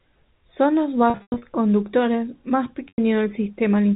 Son los vasos conductores más pequeños del sistema